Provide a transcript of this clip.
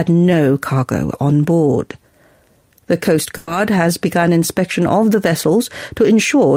no cargo on board. The Coast Guard has begun inspection of the vessels to ensure